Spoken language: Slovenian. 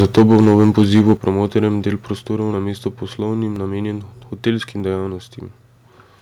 Zato bo v novem pozivu promotorjem del prostorov namesto poslovnim namenjen hotelskim dejavnostim.